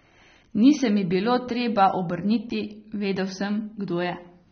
Ni se mi bilo treba obrniti, vedel sem, kdo je.